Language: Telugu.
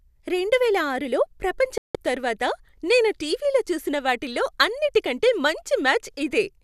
రెండువేల ఆరులో ప్రపంచ కప్ తర్వాత నేను టీవీలో చూసిన వాటిల్లో అన్నిటికంటే మంచి మ్యాచ్ ఇదే.